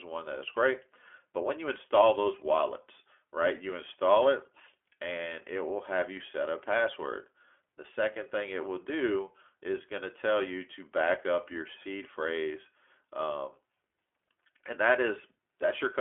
one that is great. But when you install those wallets, right? You install it, and it will have you set a password. The second thing it will do is going to tell you to back up your seed phrase. Um, and that is that's your